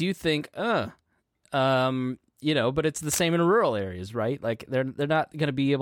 you think, uh, um, you know, but it's the same in rural areas, right? Like they're they're not going to be able